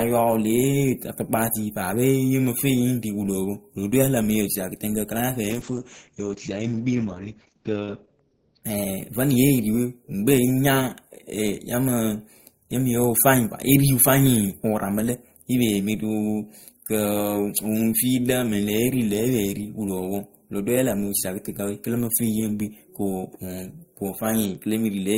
yɔ wɨle yee atʊkpatui paape yɨŋ mɨ fɩyɩ yɨŋ ɖi wɨ loo poŋ. wɨlo ɖo yǝ lǝmɨ yotuisa kɨtɨŋkǝ; k:j la nyafɛ yɩŋ fɨ yotuisa yɨŋ kpii rɨ mǝrɨwe kɨ vǝnɨ yeeri we wɨŋkpe ŋnya ee yǝmɨ yemɨ yeewʊ fanyɩŋ eriwu fanyɩŋ kɨ wɨ ramɨlǝ ye pee mɨ riwu kɨ wɨŋ filǝ mɨŋ lǝ ye ri lǝ ye pee ri wɨ loo poŋ. wɨlo ɖo yǝ lǝmɨ yotuisa kɨtɨŋkǝ we kɨ lǝmɨ fɨyɩ yeŋ kpii kɨ wɨŋ poŋ fanyɩŋ kɨ le miri lě